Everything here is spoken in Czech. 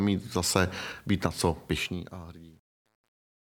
mít zase být na co pišní a hrdí. říkáte opravíme,